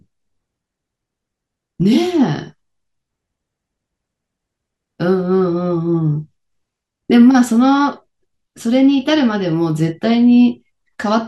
ねえ。うんうんうんうん。でもまあ、その、それに至るまでも絶対に変わっ